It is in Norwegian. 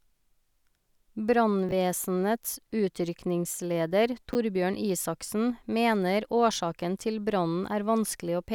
Brannvesenets utrykningsleder Torbjørn Isaksen mener årsaken til brannen er vanskelig å